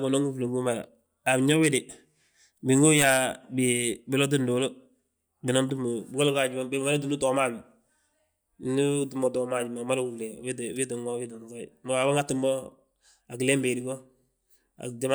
winan wúfli ngi hú ma. Anyo we de, bingi yaa bi biloti nduulu, binan túm, bigolla gaaj bimada túmni toom ma a wi. Ndu utúm mo toom ma a wi, wi mada wúfle, wii ttin wooye, wii tti ŧooye. Mee waabo ŋatin bo, a gilen béedi go, a jamano